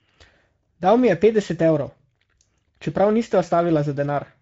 Dal mi je petdeset evrov, čeprav nisva stavila za denar.